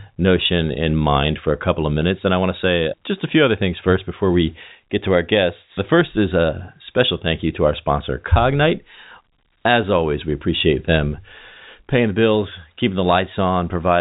notion in mind for a couple of minutes. And I want to say just a few other things first before we get to our guests. The first is a special thank you to our sponsor, Cognite. As always, we appreciate them paying the bills, keeping the lights on, providing